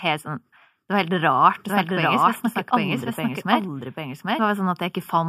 helt sånn Det var helt rart å snakke på engelsk, for jeg snakker aldri på engelsk mer. Det var sånn at jeg ikke fant